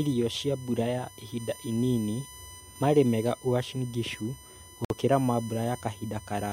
irio cia mbura ya ihinda inini maarĩ mega Uasin Gishu gũkĩra ma mbura ya kahinda karaya